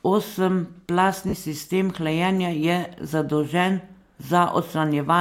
Osem plastni sistem hlajenja je zadolžen za odstranjevanje